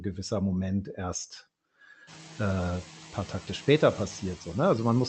gewisser Moment erst äh, paar Takte später passiert. So, ne? Also man muss